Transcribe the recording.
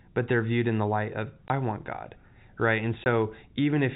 but they're viewed in the light of I want God right? And so even if